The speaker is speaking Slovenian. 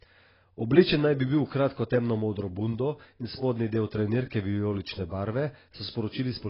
Oblečen naj bi bil v kratko temno modro bundo in spodnji del trenirke vijolične barve, so sporočili s